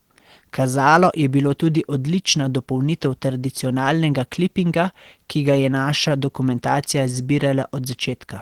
Kazalo je bilo tudi odlična dopolnitev tradicionalnega klipinga, ki ga je naša dokumentacija zbirala od začetka.